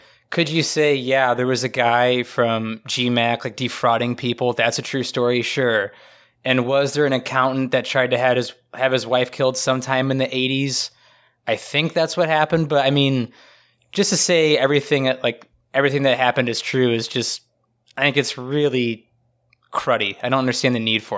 could you say, yeah, there was a guy from GMAC like defrauding people? That's a true story, sure. And was there an accountant that tried to have his have his wife killed sometime in the eighties? I think that's what happened, but I mean, just to say everything like everything that happened is true is just I think it's really cruddy. I don't understand the need for